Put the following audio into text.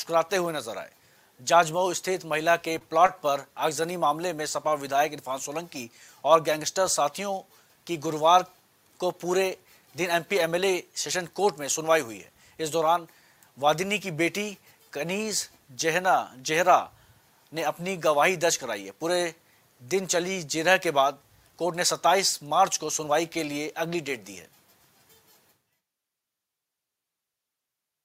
मुस्कुराते हुए नजर आए जाजमऊ स्थित महिला के प्लॉट पर आगजनी मामले में सपा विधायक इरफान सोलंकी और गैंगस्टर साथियों की गुरुवार को पूरे दिन एमपी एमएलए सेशन कोर्ट में सुनवाई हुई है इस दौरान वादिनी की बेटी कनीज जहना जहरा ने अपनी गवाही दर्ज कराई है पूरे दिन चली जिरह के बाद कोर्ट ने 27 मार्च को सुनवाई के लिए अगली डेट दी है